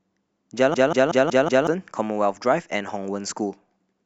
Jalan Thomson Commonwealth Drive and Hong Wen School